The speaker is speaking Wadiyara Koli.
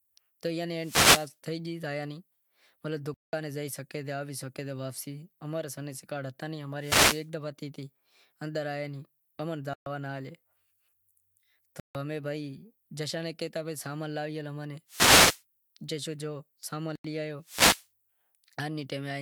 تو ایئاں ری انٹری تھے گئی زایاں نی، مطلب دکان زائی سگھیں تا، امارے کن سناسی کارڈ نتھی تو اماری ایک دفعو انٹری تھی پنڑ باہر زانونڑ ری اجازت ناں زڑتی، تو اماں نیں کیدہو